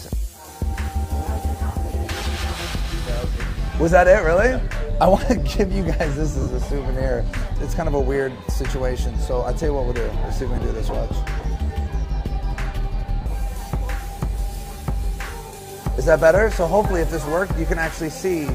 Was that it, really? I want to give you guys this as a souvenir. It's kind of a weird situation, so I'll tell you what we'll do. Let's see if we can do this. Watch. Is that better? So hopefully if this worked, you can actually see